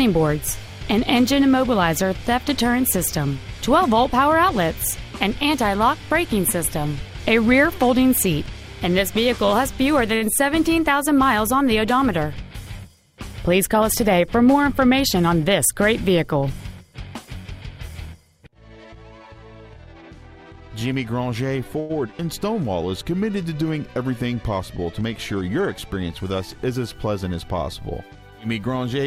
boards, an engine immobilizer theft deterrent system, 12-volt power outlets, an anti-lock braking system, a rear folding seat, and this vehicle has fewer than 17,000 miles on the odometer. Please call us today for more information on this great vehicle. Jimmy Granger Ford in Stonewall is committed to doing everything possible to make sure your experience with us is as pleasant as possible. Jimmy Granger